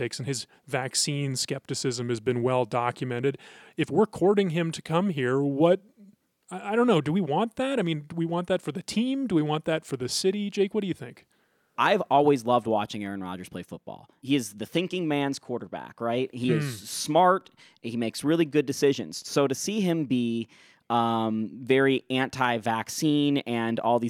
and his vaccine skepticism has been well documented. If we're courting him to come here, what I, I don't know. Do we want that? I mean, do we want that for the team? Do we want that for the city? Jake, what do you think? I've always loved watching Aaron Rodgers play football. He is the thinking man's quarterback, right? He is hmm. smart. He makes really good decisions. So to see him be um, very anti vaccine and all these